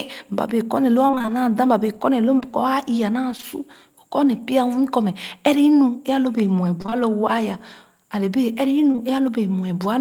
ba bee kɔ nee lo a ma a naa dah ba bee kɔ nee lo m kɔ āa ii a naa su kɔ nee pya mwii kɔ mɛ ɛrɛ inu ē a lo bee mue bu a lo waa ya a le bee ɛrɛ inu a lo bee mue bu a